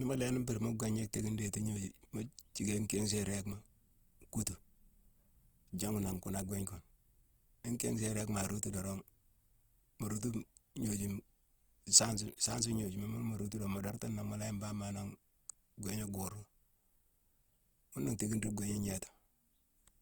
ni mu lééni buru mu gwéingna thékine dééti mu jické nkinsone i réégma kuttu, jongu nangh gunaa gwéingne kune. Ni nkinsone ni iréég ma rottu dorong, mu rottu sense, sense gnojuma mune mu rottu dorong mu doortone nangh mu la yick mbamban nangh gwéingne guuru. Ghuna nthéckirine gwéingne gnéétima.